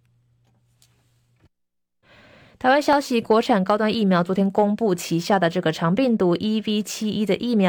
台湾消息：国产高端疫苗昨天公布，旗下的这个长病毒 E V 七一的疫苗